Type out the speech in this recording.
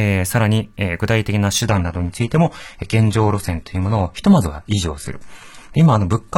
えー、さらに、えー、具体的な手段などについても、現状路線というものをひとまずは以上する。今、あの、物価